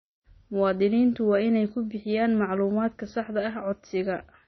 Muwaadiniintu waa inay ku bixiyaan macluumaadka saxda ah codsiga.